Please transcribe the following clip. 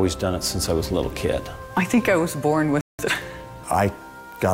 always done it since I was a little kid. I think I was born with it. I got